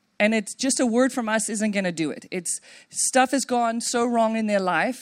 and it's just a word from us isn't going to do it it's stuff has gone so wrong in their life